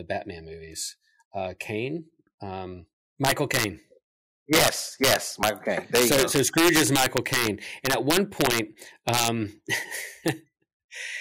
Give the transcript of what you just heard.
the Batman movies, uh Caine um Michael Caine. Yes, yes, Michael uh, Caine. There you so, go. So Scrooge is Michael Caine, and at one point, um,